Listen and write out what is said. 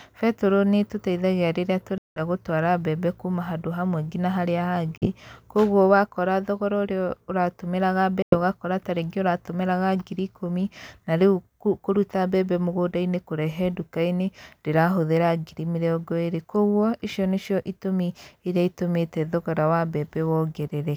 betũrũ nĩ ĩtũteithagia rĩrĩa tũrenda gũtwara mbembe kuma handũ hamwe nginya harĩa hangĩ, koguo wakora thogora ũrĩa ũratũmĩraga mbere ũgakora tarĩngĩ ũratũmĩraga ngiri ikũmi, na rĩũ kũruta mbembe mũgũndainĩ kũrehe ndũkainĩ ndĩrahũthĩra ngiri mĩrongo ĩrĩ. Koguo icio nĩcio itũmi iria itũmĩte thogora wa mbembe wongerereke.